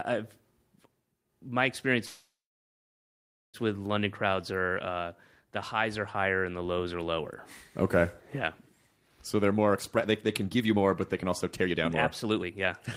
I've my experience with London crowds are uh, the highs are higher and the lows are lower. Okay. Yeah. So they're more express. They they can give you more, but they can also tear you down more. Absolutely. Yeah.